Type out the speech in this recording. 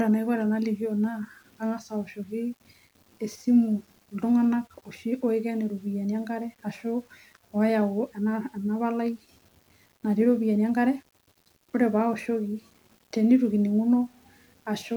enaiko tanalikio ena kangasa aoshoki esimu ltunganak oshi oiken iropiyiani enkare ashu oyau enapalai natii ropiyani enkare ore paoshoki tenitukininguni ashu